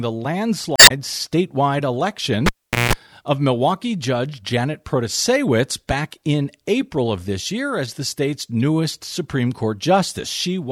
the landslide statewide election of Milwaukee Judge Janet Protasiewicz back in April of this year as the state's newest Supreme Court justice. She